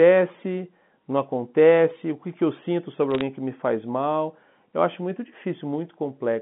acontece, não acontece, o que, que eu sinto sobre alguém que me faz mal. Eu acho muito difícil, muito complexo.